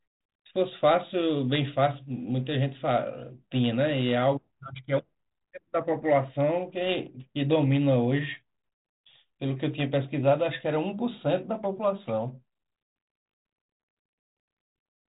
se fosse fácil, bem fácil, muita gente fa- tinha, né? E é algo, que acho que é o da população que, que domina hoje. Pelo que eu tinha pesquisado, acho que era um por cento da população,